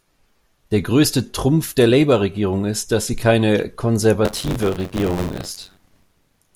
Der größte Trumpf der Labour-Regierung ist, dass sie keine "konservative" Regierung ist.